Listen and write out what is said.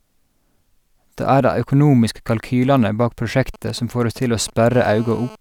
Det er dei økonomiske kalkylane bak prosjektet som får oss til å sperra auga